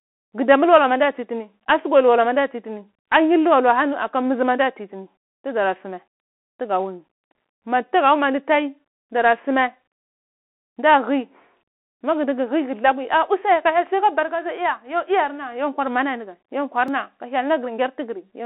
Gudambeh luwa luwa ma nda ti dini asugwai luwa luwa ma ndati tini anyr luwa luwa aka mizdhe ma nda atr tini tu ɗara suma tuga wul ni ma tanwa ma yid ai dara sumvai nda hi ma ndu guni u hi nda labu usai ka hyel siyaka barka mai iya yo iyarna yo kwarnana ndighe ka. Hyel nagur nyuar tuguri yo